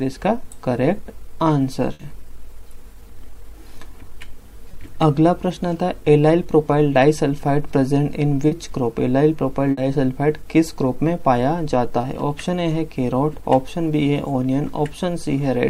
इसका correct answer है अगला प्रश्न था allyl propyl disulphide present in which crop allyl propyl disulphide किस क्रॉप में पाया जाता है ऑप्शन ए है केरोट ऑप्शन बी है ऑनियन ऑप्शन सी है